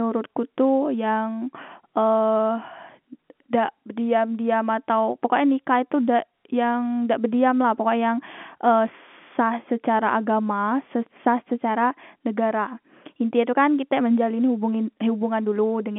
menurutku tu yang eh dak bediam diam atau pokok e nikah itu dak yang bediam lah pokoke yang e sah secara agama ses sah secara negara intie tu kan kitek menjalin hubungin eh hubungan dulu dengan